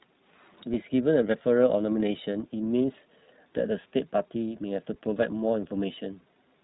if it is given a referral of nomination it means that a state party may have to provide more information